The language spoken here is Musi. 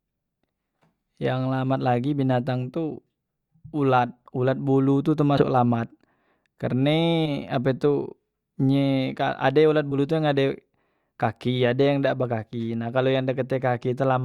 yang lambat lagi binatang tu ulat, ulat bulu tu temasuk lambat, karne ape tu nye ka ade ulet bulu yang ade kaki ade yang dak bekaki nah kalo yang dak katek kaki tu lambat